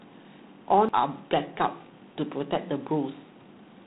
all are blacked out to protect the bros